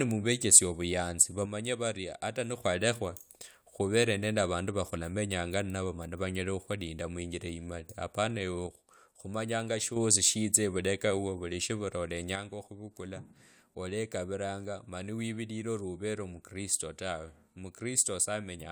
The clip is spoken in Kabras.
muvechesia avuyanzi vamanye vari taha ni khwalekha khuvere nende avandu vakhulame nyanga ni nave amani vanyela okhukhulinda muinjira eimili hapane ewe khumanya shosi shitsa evulekaal wo vuli shivula olenyanga okhuvukula olekavilanga mani wivilile ori uvele omukristo tawe omukristo shamenyanga